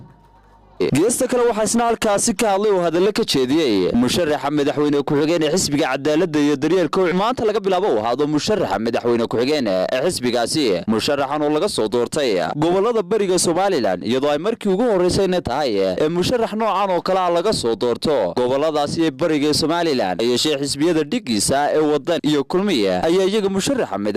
geesta kale waxaa isna halkaasi ka hadlay oo hadallo ka jeediyey musharaxa madaxweyne ku-xigeen ee xisbiga cadaaladda iyo daryeelka wcid maanta laga bilaabo uu ahaado musharaxa madaxweyne ku-xigeen ee xisbigaasi musharaxan oo laga soo doortay gobollada beriga somalilan iyadoo ay markii ugu horraysayna tahay ee musharax noocan oo kale a ah laga soo doorto gobolladaasi ee beriga somalilan yeeshee xisbiyada dhigiisa ee waddan iyo kulmiya ayaa iyaga musharaxa